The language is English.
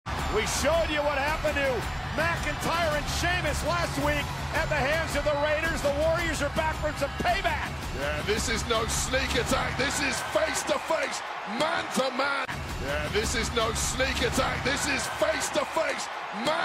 We showed you what happened to McIntyre and Sheamus last week at the hands of the Raiders. The Warriors are back for some payback. Yeah, this is no sneak attack. This is face to face, man to man. Yeah, this is no sneak attack. This is face to face, man